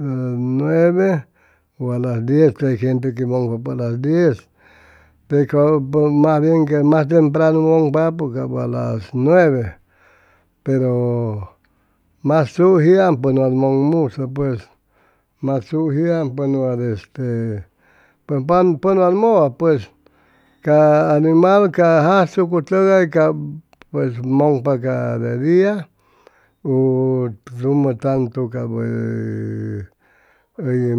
nueve o a las diez tec gente que mʉŋpa a las diez tec mas bien ca mas tempranu mʉŋpapʉ cap a las nueve pero mas tzujiam pʉn wa mʉŋmusʉ pues mas tzujiam pʉn este pʉn wa mʉwa pues ca animal ca jazchucu tʉgay cap pues mʉŋpa ca de dia u tumʉ tantu cap hʉy